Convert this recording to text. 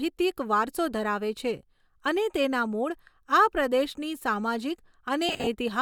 સાહિત્યિક વારસો ધરાવે છે અને તેના મૂળ આ પ્રદેશની સામાજિક અને ઐતિહાસિક